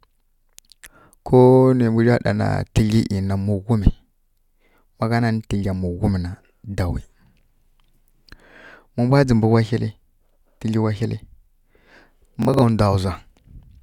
ko nai mbu zha ɗana ˈyi na mughumi má gha nanǝ tǝdlya mughumǝ na dawi, ma mbwa ndzǝmbǝ wahilǝ tǝdlyi wahilǝ ma gha ndwa ndzwa